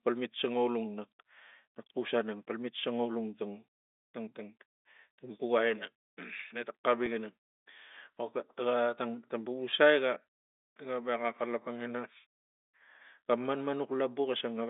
palmit sangaulugn nak xus aneng palmit sangaulung tang tang tang buga ina etang xavik ina ok a ta tang vuvusai ga- ga vex a xalapang ina givexa